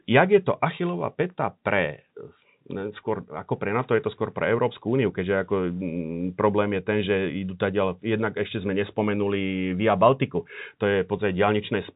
jak je to achilová peta pre skôr ako pre NATO, je to skôr pre Európsku úniu, keďže ako mm, problém je ten, že idú tadiaľ, jednak ešte sme nespomenuli Via Baltiku, to je v podstate diálničné